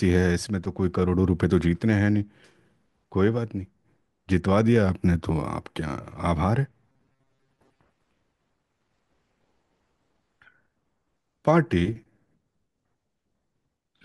है इसमें तो कोई करोड़ों रुपए तो जीतने हैं नहीं कोई बात नहीं जितवा दिया आपने तो आप क्या आभार है पार्टी